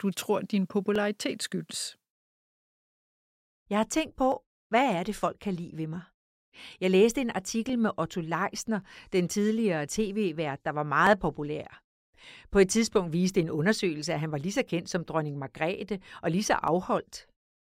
du tror, din popularitet skyldes. Jeg har tænkt på, hvad er det, folk kan lide ved mig? Jeg læste en artikel med Otto Leisner, den tidligere tv-vært, der var meget populær. På et tidspunkt viste en undersøgelse, at han var lige så kendt som dronning Margrethe og lige så afholdt.